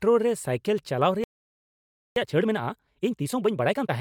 ᱨᱮ ᱥᱟᱭᱠᱮᱞ ᱪᱟᱞᱟᱣ ᱨᱮᱭᱟᱜ ᱪᱷᱟᱹᱲ ᱢᱮᱱᱟᱜᱼᱟ ᱾ ᱤᱧ ᱛᱤᱥ ᱦᱚᱸ ᱵᱟᱹᱧ ᱵᱟᱰᱟᱭ ᱠᱟᱱ ᱛᱟᱦᱮᱸ